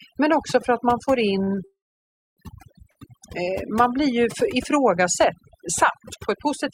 men också för att man får in eh, man blir ju ifrågasatt på ett positivt